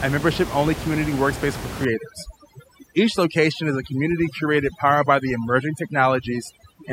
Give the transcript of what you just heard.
a membership only community workspace for creators. Each location is a community curated powered by the emerging technologies